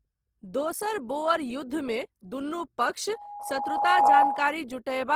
दोसर बोअर युद्धमे दुनू पक्ष शत्रुता जानकारी जुटयबा